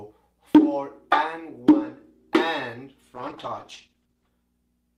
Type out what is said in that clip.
four and one and front touch